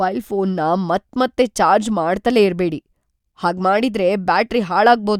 Mobile ಫೋನ್‌ನ ಮತ್ಮತ್ತೆ charge ಮಾಡ್ತಲೇ ಇರ್ಬೇಡಿ, ಹಾಗ್ಮಾಡಿದ್ರೆ ಬ್ಯಾಟರಿ ಹಾಳಾಗ್ಬೋದು.